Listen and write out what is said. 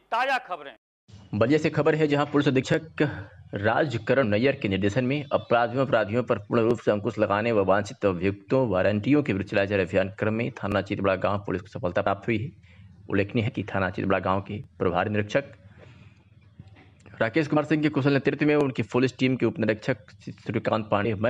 ताज़ा खबरें बलिया से खबर है जहां पुलिस अधीक्षक राजकरण नैयर के निर्देशन में अपराधियों अपराधियों पर पूर्ण रूप से अंकुश लगाने वांछित अभियुक्तों वारंटियों के विरुद्ध चलाए अभियान क्रम में थाना चितबड़ा गाँव पुलिस को सफलता प्राप्त हुई है उल्लेखनीय है कि थाना चितबड़ा गाँव के प्रभारी निरीक्षक राकेश कुमार सिंह के कुशल नेतृत्व में उनकी पुलिस टीम के उपनिरीक्षक श्रीकांत पांडे मय